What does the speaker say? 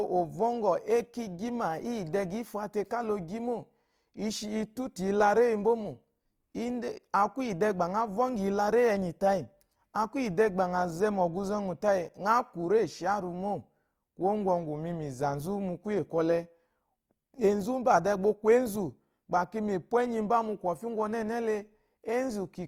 ò vɔ́ŋgɔ̀ éko ígyímà íyì dɛɛ gbá i fa te kála o gyí mô. I shi i tútù iyilaréyi mbó mô. In dé a kwu íyì dɛɛ gbà ŋa vɔ́ŋɔ̀ iyilaréyi ɛ̀nyì tayì, a kwu íyì dɛɛ gbà ŋa zɛ mu ɔ̀gwuzɛ ɔŋwù tayì, ŋá kwù rê sháru mô. Kwuwó ŋgwɔŋgwù mì yi mìzà nzú mu kwúyè kwɔlɛ. Enzu mbà bà ɔ gbà o kwu énzù, bà kì yi mu ipwà ɛnyíi mbá mu kwɔ̀fyì úŋgwù ɔnɛ́ɛnɛ́ le, eénzù